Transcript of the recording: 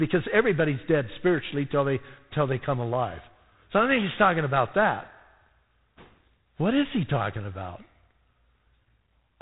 because everybody's dead spiritually till they, till they come alive. So I don't think he's talking about that. What is he talking about?